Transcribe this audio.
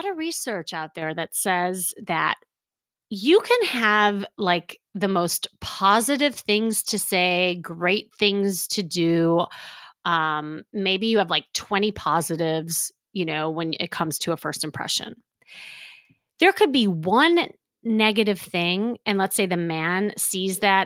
of research out there that says that you can have like the most positive things to say, great things to do, um, maybe you have like 20 positives, you know, when it comes to a first impression. There could be one negative thing, and let's say the man sees that